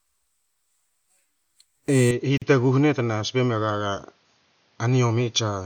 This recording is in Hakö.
e hitaguh na tna sep e gaga a niome tsa